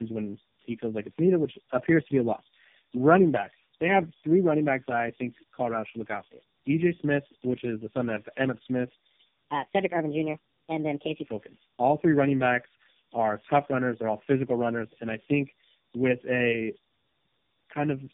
when he feels like it's needed, which appears to be a lot. Running backs. They have three running backs I think Colorado should look out for. EJ Smith, which is the son of Emmitt Smith, uh, Cedric Irvin Jr., and then Casey Filkins. All three running backs are tough runners. They're all physical runners. And I think with a kind of,